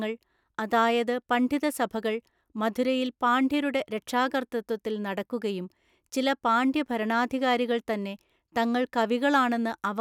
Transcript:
അതായത് പണ്‌ഡിതസഭകൾ, മധുരയിൽ പാണ്ഡ്യരുടെ രക്ഷാകര്‍തൃത്വത്തില്‍ നടക്കുകയും ചില പാണ്ഡ്യഭരണാധികാരികൾതന്നെ തങ്ങള്‍ കവികളാണെന്ന്